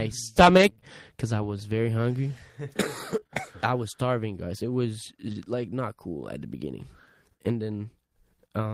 stomach because I was very hungry. I was starving, guys. It was like not cool at the beginning, and then,